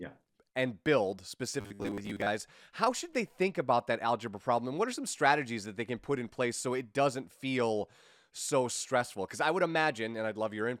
and build specifically with you guys, how should they think about that algebra problem? And what are some strategies that they can put in place so it doesn't feel so stressful? Because I would imagine, and I'd love your